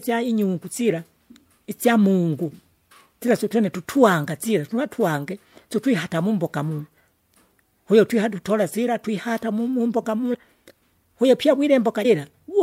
isyainyungu sila, isyamungu sila tutuanga sila tunatwange, syuhata mumboka mula, kwahiyo twiha tutola sila, twihata mu- mumboka mula, wiya pyawire imboka jira, wiwona